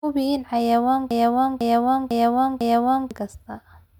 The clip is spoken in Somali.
Hubi in xayawaanku kasta.